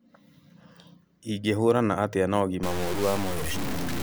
Ingĩhũrana atĩa na ũgima mũru wa mwĩrĩ